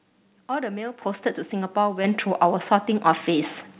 all the mail posted to Singapore went through our sorting office